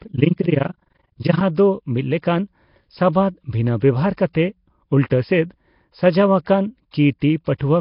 link ᱨᱮᱭᱟᱜ (ᱡᱟᱦᱟᱫᱚ ᱢᱤᱫᱞᱮᱠᱟᱱ ᱥᱟᱵᱟᱫ ᱵᱷᱤᱱᱟᱹ ᱵᱮᱣᱦᱟᱨ ᱠᱟᱛᱮ) ᱩᱞᱴᱟᱹᱥᱮᱫ, ᱥᱟᱡᱟᱣᱟᱠᱟᱱ ᱠᱤᱼᱴᱤ ᱯᱟᱹᱴᱷᱩᱣᱟᱹ